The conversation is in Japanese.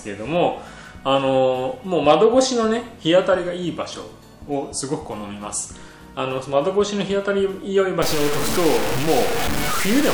けれどもあのー、もう窓越しのね日当たりがいい場所をすごく好みますあの窓越しの日当たり良い場所に置いとくともう冬で